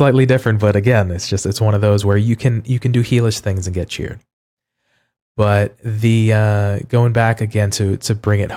slightly different, but again, it's just, it's one of those where you can, you can do heelish things and get cheered. But the, uh, going back again to, to bring it